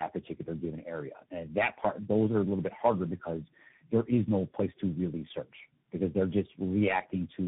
that particular given area. And that part, those are a little bit harder because there is no place to really search because they're just reacting to